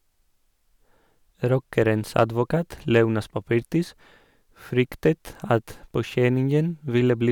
Rockerens advokat, Leonas Papirtis, fryktet at påkjenningen ville bli